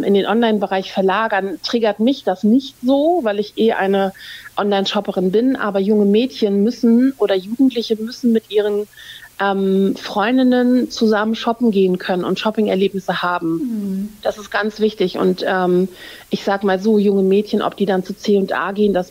in den Online-Bereich verlagern, triggert mich das nicht so, weil ich eh eine Online-Shopperin bin. Aber junge Mädchen müssen oder Jugendliche müssen mit ihren ähm, Freundinnen zusammen shoppen gehen können und Shopping-Erlebnisse haben. Mhm. Das ist ganz wichtig. Und ähm, ich sag mal so, junge Mädchen, ob die dann zu C&A gehen, das